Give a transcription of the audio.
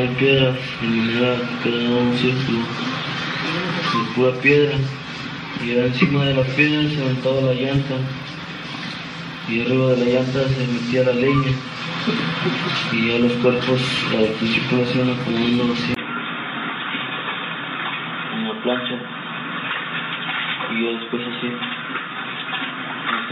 piedras de manera que quedaba un círculo de pura piedra y encima de la piedra se levantaba la llanta y arriba de la llanta se metía la leña y ya los cuerpos al principio se iban acomodando así plancha y yo después así hasta